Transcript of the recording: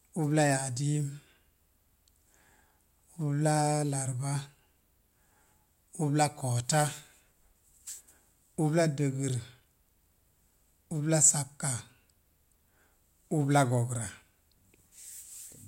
ubla yadim, ublaa larba, ubla ko̱o̱ta, ubla dəgəar, ubla sakka, ubla gogra.